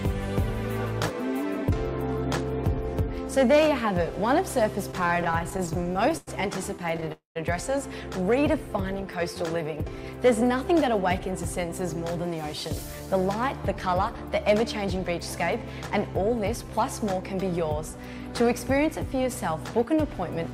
So there you have it, one of Surfers Paradise's most anticipated addresses, redefining coastal living. There's nothing that awakens the senses more than the ocean. The light, the colour, the ever-changing beachscape, and all this plus more can be yours. To experience it for yourself, book an appointment